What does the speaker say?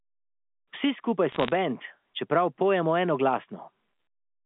Vsi skupaj smo bend, čeprav pojemo enoglasno.